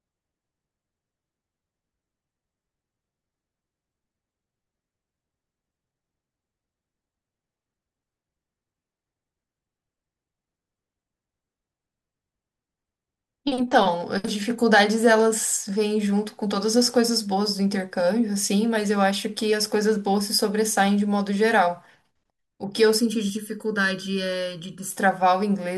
Então, as dificuldades elas vêm junto com todas as coisas boas do intercâmbio, assim, mas eu acho que as coisas boas se sobressaem de modo geral. O que eu senti de dificuldade é de destravar o inglês